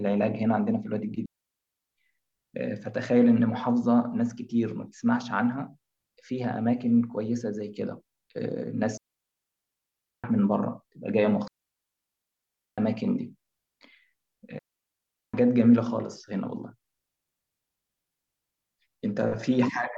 العلاج هنا عندنا في الوادي الجديد آه، فتخيل إن محافظة ناس كتير ما تسمعش عنها فيها أماكن كويسة زي كده آه، ناس من بره تبقى جاية مخصوص للأماكن دي آه، جميلة خالص هنا والله أنت في حاجة